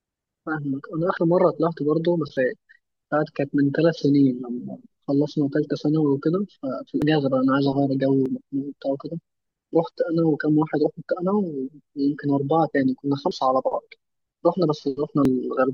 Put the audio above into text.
فاهمك أنا آخر مرة طلعت برضه بس بتاعت كانت من ثلاث سنين لما خلصنا تالتة ثانوي وكده ففي الأجازة بقى أنا عايز أغير جو ومخنوق وبتاع وكده رحت أنا وكم واحد رحت أنا ويمكن أربعة تاني كنا خمسة على بعض رحنا بس رحنا الغردقة